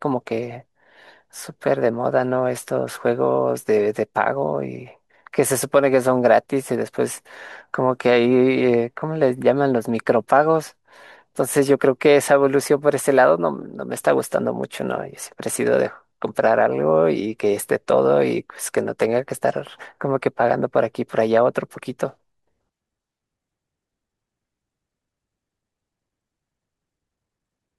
como que súper de moda, ¿no? Estos juegos de, de pago y que se supone que son gratis y después como que ahí, eh, ¿cómo les llaman los micropagos? Entonces yo creo que esa evolución por ese lado no, no me está gustando mucho, ¿no? Yo siempre he sido de comprar algo y que esté todo y pues que no tenga que estar como que pagando por aquí, por allá otro poquito.